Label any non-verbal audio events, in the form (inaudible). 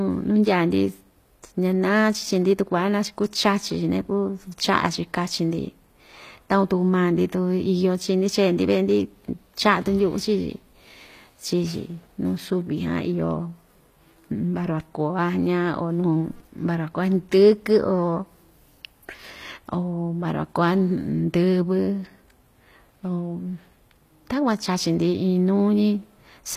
nu ndyaa‑ndi ñana‑chi chii‑ndi tu ku'va nachuku chachi‑chi naiku cha'a‑chi kachi‑ndi takuan tuku maa‑ndi tu iyo chii‑ndi chee‑ndi ve'e‑ndi cha'a tu ndu'u chii‑chi chii‑chi nu suvi jan iyo barbacoa jiña o nuu barbacoa hndɨkɨ o o barbacoa (hesitation) ndɨvɨ o takuan chachi‑ndi in nuu‑ñi